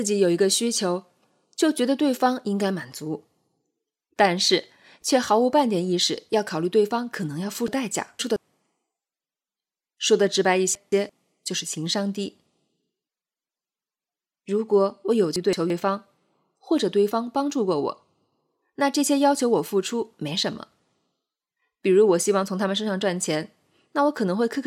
己有一个需求，就觉得对方应该满足，但是却毫无半点意识要考虑对方可能要付出的代价。说的直白一些，就是情商低。如果我有求于对方，或者对方帮助过我，那这些要求我付出没什么。比如我希望从他们身上赚钱。那我可能会客客